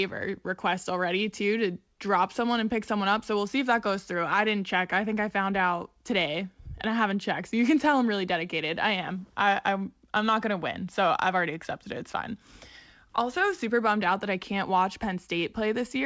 waiver request already too to drop someone and pick someone up, so we'll see if that goes through. I didn't check. I think I found out today, and I haven't checked. So you can tell I'm really dedicated. I am. I, I'm. I'm not going to win, so I've already accepted it. It's fine. Also, super bummed out that I can't watch Penn State play this